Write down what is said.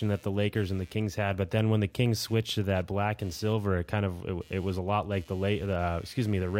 that the Lakers and the Kings had. But then when the Kings switched to that black and silver, it kind of it, it was a lot like the late, the uh, excuse me, the